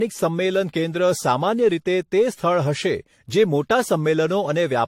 સંમેલન કેન્દ્ર સામાન્ય રીતે તે સ્થળ હશે જે મોટા સમ્મેલનો અને